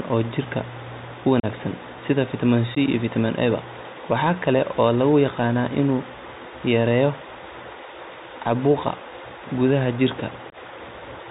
oo jirka u wanagsan Setha vitaminc waxakali oo lagu yaqanah inu yareyoh cabuuqa kudaha jirka